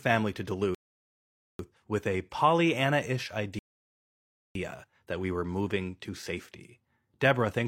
family to Duluth with a Pollyanna ish idea that we were moving to safety. Debra, thanks